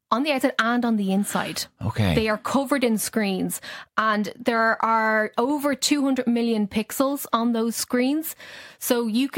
on the outside and on the inside. Okay. They are covered in screens and there are over 200 million pixels on those screens. So you can